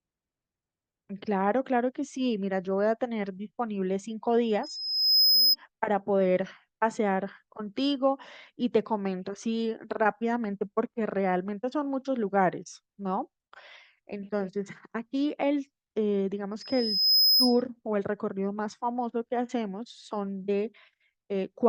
Claro, claro que sí. Mira, yo voy a tener disponible cinco días, ¿sí? Para poder pasear contigo y te comento así rápidamente porque realmente son muchos lugares, ¿no? Entonces, aquí el, eh, digamos que el tour o el recorrido más famoso que hacemos son de eh,